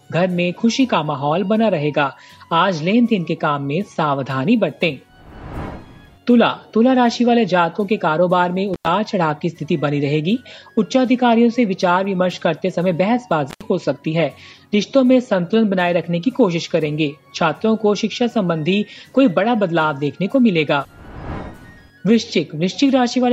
घर में खुशी का माहौल बना रहेगा आज लेन देन के काम में सावधानी बरतें तुला तुला राशि वाले जातकों के कारोबार में उतार चढ़ाव की स्थिति बनी रहेगी उच्च अधिकारियों से विचार विमर्श करते समय बहसबाजी हो सकती है रिश्तों में संतुलन बनाए रखने की कोशिश करेंगे छात्रों को शिक्षा संबंधी कोई बड़ा बदलाव देखने को मिलेगा वृश्चिक वृश्चिक राशि वाले